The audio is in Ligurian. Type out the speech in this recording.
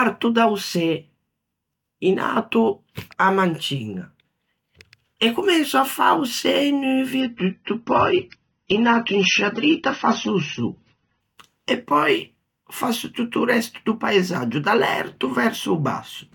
parto da-o çê in ato a-a manciña, e comenso à fa o çê e nuvie, e tutto, pöi in ato in sciâ drita fasso o sô e pöi fasso tutto o resto do paisaggio, da l'erto verso o basso.